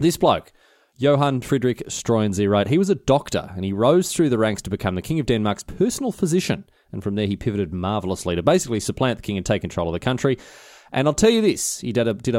this bloke. Johann Friedrich Struensee, right? He was a doctor and he rose through the ranks to become the King of Denmark's personal physician. And from there, he pivoted marvelously to basically supplant the king and take control of the country. And I'll tell you this, he did a, did a